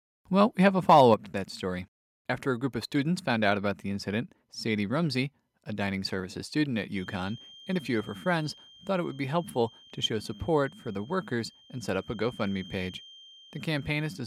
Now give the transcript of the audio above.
Well, we have a follow up to that story. After a group of students found out about the incident, Sadie Rumsey, a dining services student at UConn, and a few of her friends thought it would be helpful to show support for the workers and set up a GoFundMe page. The campaign is